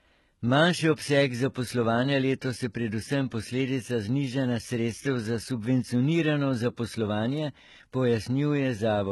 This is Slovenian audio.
Manjši obseg zaposlovanja letos je predvsem posledica znižanja sredstev za subvencionirano zaposlovanje, pojasnjuje zavod.